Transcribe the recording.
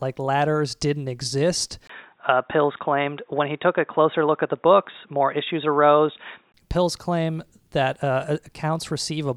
like ladders, didn't exist uh, Pills claimed. When he took a closer look at the books, more issues arose. Pills claim that uh, accounts receivable,